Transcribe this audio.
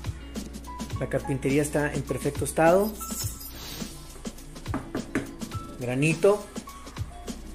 La carpintería está en perfecto estado. Granito.